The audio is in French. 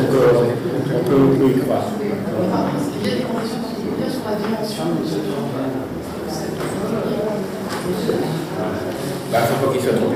euh, on, peut, on, peut, y croire. Bah, faut pas qu'il soit trop